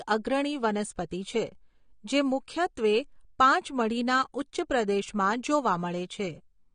અગ્રણી વનસ્પતિ છે જે મુખ્યત્વે પાચમઢીના ઉચ્ચપ્રદેશમાં જોવા મળે છે.